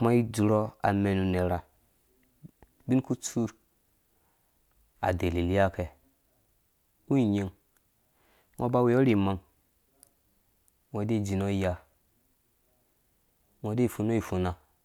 dzurɔ amɛn merha ubin ku tsu adalilai akɛ wu nying ngɔ ba weyɔ rhi imang ngɔ de dzin iya ngɔ de funu ngɔ ifuna